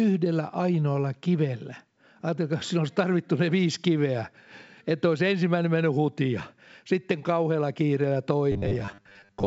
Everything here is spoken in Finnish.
yhdellä ainoalla kivellä Ajatelkaa, jos olisi tarvittu ne viisi kiveä, että olisi ensimmäinen mennyt hutia, sitten kauhealla kiireellä toinen ja